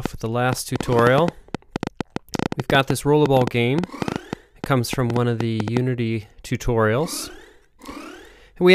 with the last tutorial. We've got this rollerball game. It comes from one of the Unity tutorials. And we